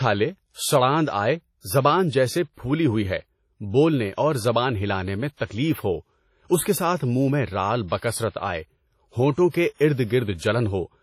چھالے، سڑاند آئے، زبان جیسے پھولی ہوئی ہے، بولنے اور زبان ہلانے میں تکلیف ہو، اس کے ساتھ منہ میں رال بکثرت آئے، ہونٹوں کے ارد گرد جلن ہو،